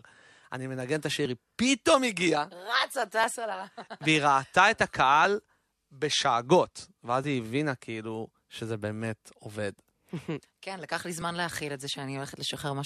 אני מנגן את השיר, היא פתאום הגיעה. רצה, טסה לה. והיא ראתה את הקהל בשאגות, ואז היא הבינה כאילו שזה באמת עובד. כן, לקח לי זמן להכיל את זה שאני הולכת לשחרר משהו